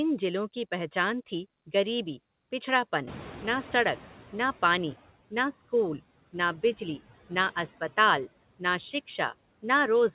इन जिलों की पहचान थी गरीबी, पिछड़ापन, ना सड़क, ना पानी, ना स्कूल, ना बिजली, ना अस्पताल, ना शिक्षा, ना